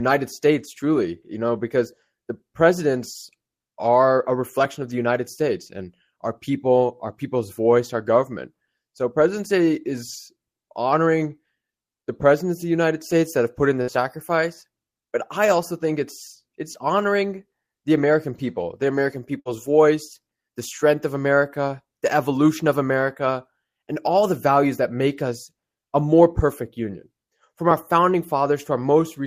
United States, truly, you know, because the presidents are a reflection of the United States and our people, our people's voice, our government. So presidency is honoring the presidents of the United States that have put in the sacrifice, but I also think it's it's honoring the American people, the American people's voice, the strength of America, the evolution of America, and all the values that make us a more perfect union. From our founding fathers to our most